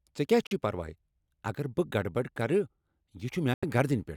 ژےٚ کیٛاہ چھُے پروا؟ اگر بہٕ گڑبڑ کر یہ چھ میانہ گردنہ پیٹھ۔